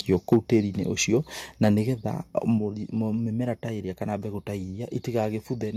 kũu tĩri-inĩ ũcio, na nĩgetha mĩmera ta ĩrĩa kana mbegũ ta irĩa itigakĩbuthe,